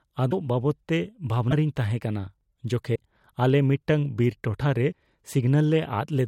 ᱟᱫᱚᱜ ᱵᱟᱵᱚᱫᱛᱮ ᱵᱷᱟᱵᱽᱱᱟ ᱨᱮᱧ ᱛᱟᱷᱮᱸ ᱠᱟᱱᱟ ᱡᱚᱠᱷᱮᱡ ᱟᱞᱮ ᱢᱤᱫᱴᱟᱝ ᱵᱤᱨ ᱴᱚᱴᱷᱟ ᱨᱮ ᱥᱤᱜᱱᱟᱞ ᱞᱮ ᱟᱫ